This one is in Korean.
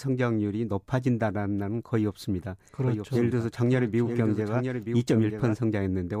성장률이 높아진다라는 건 거의 없습니다. 그렇죠. 예를 들어서 작년에 미국 경제가 2.1% 성장했는데